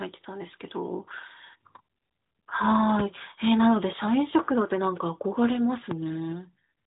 ってたんですけど、はーい。えーなので、社員食堂ってなんか憧れますね。